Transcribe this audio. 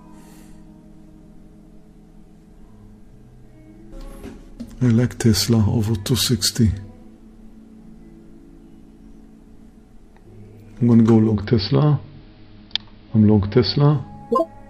I like Tesla over 260. I'm gonna go long Tesla. I'm long Tesla.